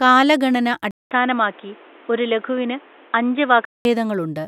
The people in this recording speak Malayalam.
കാലഗണന അടിസ്ഥാനമാക്കി ഒരു ലഘുവിന് അഞ്ച് വകഭേദങ്ങളുണ്ട്.